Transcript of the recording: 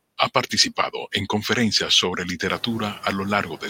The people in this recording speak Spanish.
Ha participado en conferencias sobre literatura a lo largo de